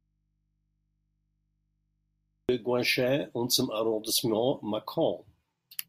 Chapelle-de-Guinchay und zum Arrondissement Mâcon.